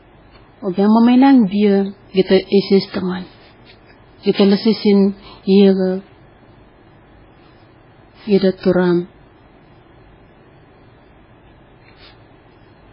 O bia mamainang bia gita eses taman gita lasi sin yaxa xida turam.